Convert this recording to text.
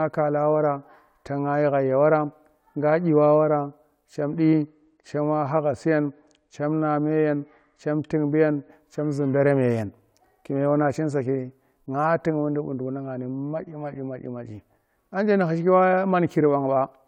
ta nga quwa wara cem du cema khagha nu nu war chem na meyen cem tuk bwen chem zu baarem yeyen kume wannang chin saki nga tuk mundi bunduk na nga madyi madyi madyi a nje nu khaki wa mankir banga